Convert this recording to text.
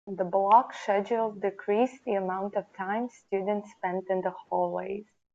The block schedule decreased the amount of time students spent in the hallways.